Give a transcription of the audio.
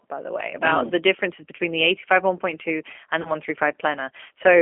by the way, about mm. the differences between the 85 1.2 and 135 Plena. So